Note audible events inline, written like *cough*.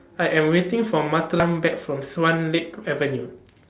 I Am waiting For *unintelligible* Come Back from Swan Lake Avenue